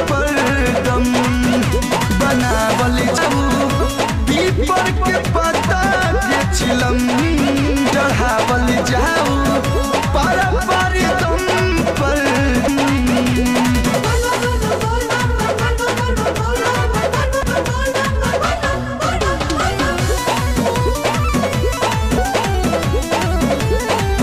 जाऊँ